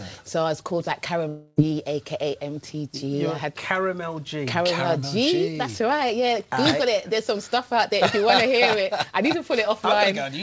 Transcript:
So I was called like Caramel G, aka MTG. you had Caramel G. Caramel, Caramel G. G. That's right. Yeah, Google right. it. There's some stuff out there if you want to hear it. I need to put it offline. I'm go on